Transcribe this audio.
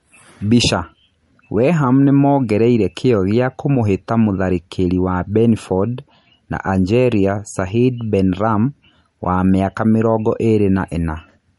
(Mbica) Weham nĩ mongereire kĩyo gĩa kũmũhĩta mũtharĩkĩri wa Mbeniford na Anjeria Sahid Benram wa mĩaka mĩrongo ĩrĩ na ĩna